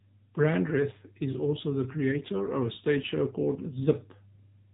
Brandreth is also the creator of a stage show called Zipp!